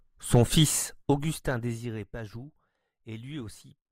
Son fils Augustin-Désiré Pajou est lui aussi